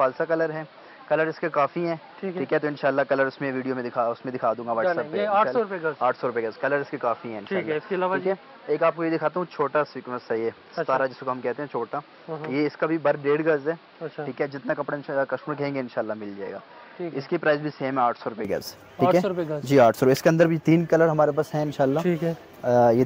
फालसा colour है colour इसके काफ़ी हैं ठीक है तो इंशाल्लाह कलर उसमें वीडियो में दिखा उसमें दिखा दूंगा व्हाट्सएप पे आठ सौ रुपए आठ सौ रुपये कलर इसके इसके काफ़ी हैं ठीक है इसके अलावा ठीक है एक आपको ये दिखाता हूँ छोटा सीक्वेंस है ये अच्छा। सतारा जिसको हम कहते हैं छोटा हाँ, हाँ। ये इसका भी बर डेढ़ गज है अच्छा। ठीक है जितना कपड़ा कस्टमर कहेंगे इनशाला मिल जाएगा इसकी प्राइस भी सेम है आठ सौ रुपए गज ठीक है जी आठ सौ इसके अंदर भी तीन कलर हमारे पास है इनशाला ये